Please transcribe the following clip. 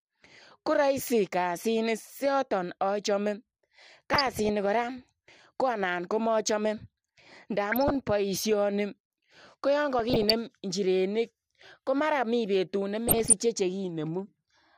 koraisi kassit ni notoon sa chame kassit ni koraa ko naan ko machame ndamuun boisioni ko yaan kagineem injirenik ko mara mii betut komesichei chekinemuu